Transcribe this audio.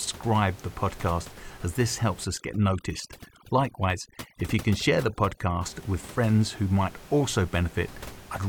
subscribe the podcast as this helps us get noticed. Likewise, if you can share the podcast with friends who might also benefit, I'd